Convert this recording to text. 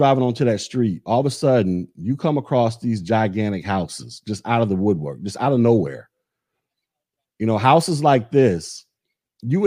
driving onto that street, all of a sudden you come across these gigantic houses just out of the woodwork, just out of nowhere. You know, houses like this, you would